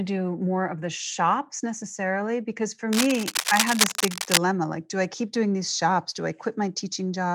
do more of the shops necessarily because for me, I had this big dilemma like, do I keep doing these shops? Do I quit my teaching job